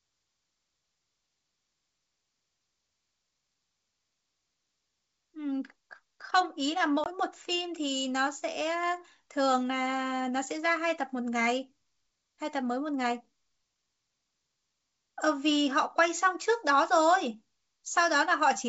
Ừ, không ý là mỗi một phim thì nó sẽ thường là nó sẽ ra hai tập một ngày, hai tập mới một ngày Ờ, vì họ quay xong trước đó rồi. Sau đó là họ chỉ